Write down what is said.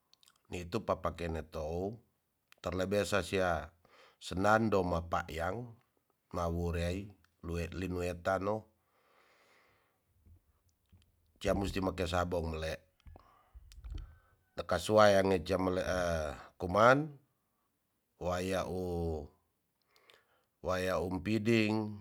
nitu papake ne tou terlebe sa sia senanado ma payang ma wurei linue tano ja musti make sabong mele leka suwayang neca male a kuman wa ya u. waya umpiding